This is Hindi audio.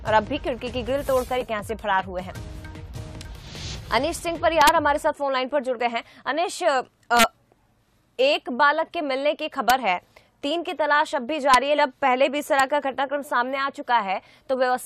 और अब भी खिड़की की ग्रिल तोड़कर ये बालक यहाँ से फरार हुए हैं अनिश सिंह यार हमारे साथ फोन लाइन पर जुड़ गए हैं अनिश एक बालक के मिलने की खबर है तीन की तलाश अब भी जारी है जब पहले भी इस तरह का घटनाक्रम सामने आ चुका है तो व्यवस्थाएं